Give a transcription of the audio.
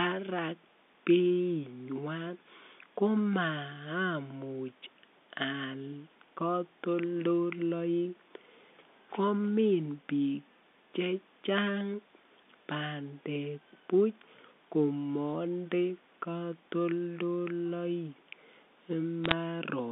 barak beit nywan komaamun aal kotoldoloik komin bik chechang pandek buch komonde kotoldoloik imbarenik